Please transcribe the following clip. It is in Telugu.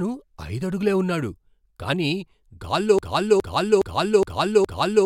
ఐదు అడుగులే ఉన్నాడు, కానీ గాల్లో